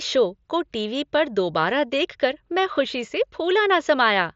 Show" को TV पर दोबारा देख कर मैं खुशी से फूला न समाया।